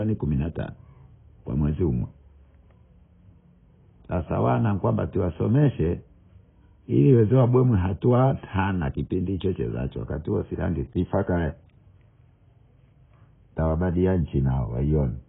kumi na tano kwa mwenzi hu moja sasa wana tuwasomeshe ili wenzio hatuwatana kipindi hicho chezacho wakati huo sindagi sinagi tifakai tawabadia inchi nayowahiona